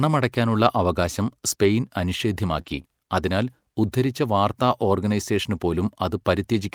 പണമടയ്ക്കാനുള്ള അവകാശം സ്പെയിൻ അനിഷേധ്യമാക്കി, അതിനാൽ ഉദ്ധരിച്ച വാർത്താ ഓർഗനൈസേഷനുപോലും അത് പരിത്യജിക്കാൻ